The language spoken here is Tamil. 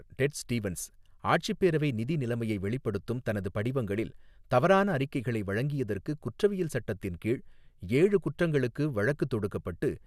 டெட் ஸ்டீவன்ஸ் ஆட்சிப் பேரவை நிதி நிலைமையை வெளிப்படுத்தும் தனது படிவங்களில் தவறான அறிக்கைகளை வழங்கியதற்குக் குற்றவியல் சட்டத்தின் கீழ் ஏழு குற்றங்களுக்கு வழக்கு தொடுக்கப்பட்டு